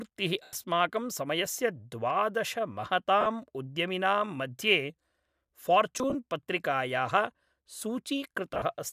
मूर्तिः अस्माकं समयस्य द्वादश महताम् उद्यमिनां मध्ये फॉर्च्यून् पत्रिकायाः ​​सूचीकृतः अस्ति